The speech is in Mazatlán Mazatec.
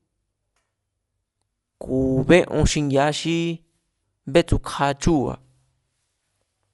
ku̱ bé'on xingi̱a̱a xí bétsu̱kja chúu̱ba̱,